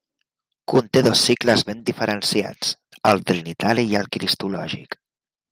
Conté dos cicles ben diferenciats: el trinitari i el cristològic.